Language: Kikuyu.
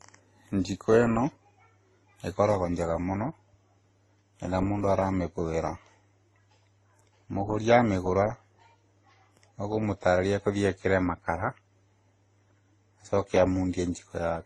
Njiko ĩno ĩkoragwo njega mũno rĩrĩa mũndũ aramĩhũthĩra. Mũgũri amĩgũra ũkũmũtarĩria agũthiĩ ekĩre makara acoke amundie njiko yake.